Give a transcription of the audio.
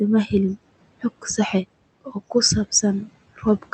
ma helaan xog sax ah oo ku saabsan roobabka.